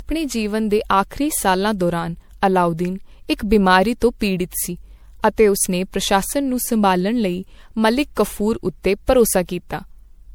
ਆਪਣੇ ਜੀਵਨ ਦੇ ਆਖਰੀ ਸਾਲਾਂ ਦੌਰਾਨ, ਅਲਾਊਦੀਨ ਇੱਕ ਬਿਮਾਰੀ ਤੋਂ ਪੀੜਤ ਸੀ, ਅਤੇ ਉਸ ਨੇ ਪ੍ਰਸ਼ਾਸਨ ਨੂੰ ਸੰਭਾਲਣ ਲਈ ਮਲਿਕ ਕਾਫੂਰ ਉੱਤੇ ਭਰੋਸਾ ਕੀਤਾ।